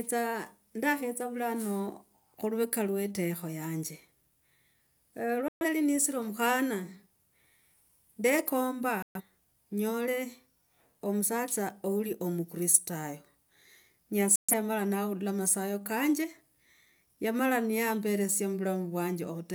khwakhetsa, ndakhetsa vulano khuluveka iwe etakho yanje. wa ndali nesili omukhana, ndekomba enyole omusatsa uli omukristayo. Nyasaye yamala naula masayo kanje, yamala niyamberesia muvulamu vwanje